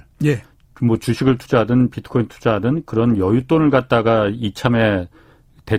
예. 뭐 주식을 투자하든 비트코인 투자하든 그런 여윳돈을 갖다가 이참에